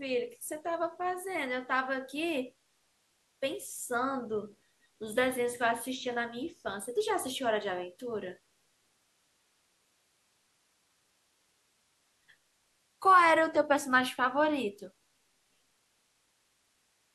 filho, o que que você estava fazendo? Eu estava aqui pensando nos desenhos que eu assistia na minha infância. Tu já assistiu Hora de Aventura? Qual era o teu personagem favorito?